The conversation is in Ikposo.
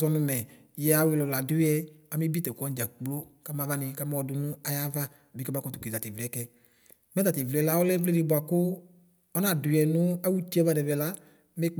yɛawilu laduye amebie taɛkuwani dʒa kplo kamavani kamoodunu ayava bi kama kutu kele taivliɛ kɛ. Mɛ tativliɛ la, ɔlɛ ivli di buaku ɔnaduyɛ nu awutieava nɛvɛ la mikpa